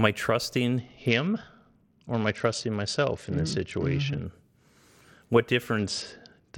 I trusting Him or am I trusting myself in this mm, situation? Mm-hmm. What difference